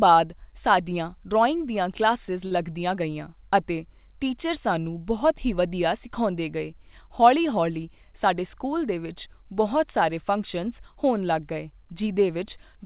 ਬਾਅਦ ਸਾਡੀਆਂ ਡਰਾਇੰਗ ਦੀਆਂ ਕਲਾਸਿਜ਼ ਲੱਗਦੀਆਂ ਗਈਆਂ ਅਤੇ ਟੀਚਰ ਸਾਨੂੰ ਬਹੁਤ ਹੀ ਵਧੀਆ ਸਿਖਾਉਂਦੇ ਗਏ ਹੌਲੀ ਹੌਲੀ ਸਾਡੇ ਸਕੂਲ ਦੇ ਵਿੱਚ ਬਹੁਤ ਸਾਰੇ ਫੰਕਸ਼ਨਜ਼ ਹੋਣ ਲੱਗ ਗਏ ਜਿਹਦੇ ਵਿੱਚ